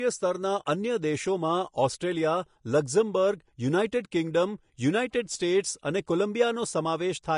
સ્તરના અન્ય દેશોમાં Australia, Luxembourg, United Kingdom, United States અને કોલંબિયાનો સમાવેશ